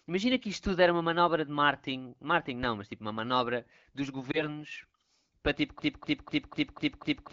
Imagina que isto tudo era uma manobra de marketing. Marketing não, mas tipo uma manobra dos governos para tipo